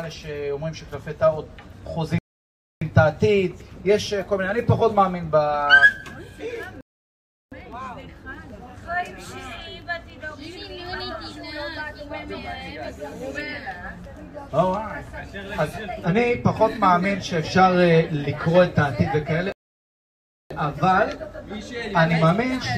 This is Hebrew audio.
שאומרים שקלפי טארות חוזים את העתיד, יש כל מיני, אני פחות מאמין אני פחות מאמין שאפשר אה, לקרוא את העתיד וכאלה, אבל אני מאמין